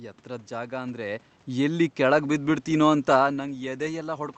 ಎತ್ರದ್ ಜಾಗ ಅಂದ್ರೆ ಎಲ್ಲಿ ಕೆಳಗ್ ಬಿದ್ಬಿಡ್ತೀನೋ ಅಂತ ನಂಗ್ ಎದೆಯೆಲ್ಲ